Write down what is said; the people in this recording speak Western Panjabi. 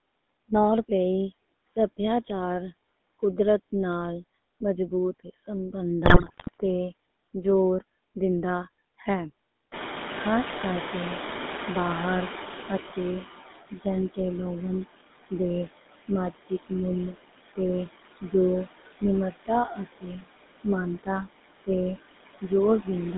ناروےئی ثقافت قدرت نال مضبوط تعلقات تے زور دیندا ہے۔ خاص کر کے باہر اتے یانتے لوون دے سماجک مُل تے جو نمرتا اتے سمانتا تے زور دیندا